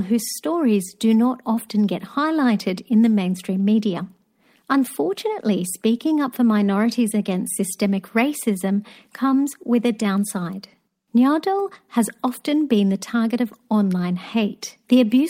whose stories do not often get highlighted in the mainstream media. Unfortunately, speaking up for minorities against systemic racism comes with a downside. Nyadol has often been the target of online hate. The abuse